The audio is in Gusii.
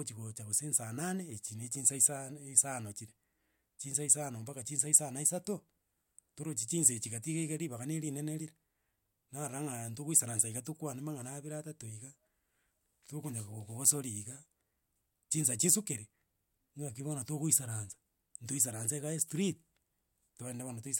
gocha. gose saa nane. ichi ne chinsa isano chire. Chinsa isano mpaka chinsa isano na isato torochiri chinsa echi gatia gaiga ribaga nerinene. Naroro tugoisara nsa iga tokwane magana abere. atato iga. Tokonya kogosori iga. Chinsa chisukere. Gaki bona togoisaransa. Toisaranse aiga e street. Togende buno